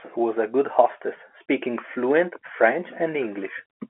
was a good hostess, speaking fluent French and English.